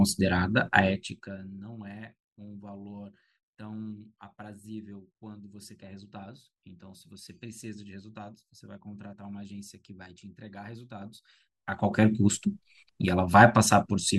considerada, a ética não é um valor tão aprazível quando você quer resultados. Então, se você precisa de resultados, você vai contratar uma agência que vai te entregar resultados a qualquer custo, e ela vai passar por cima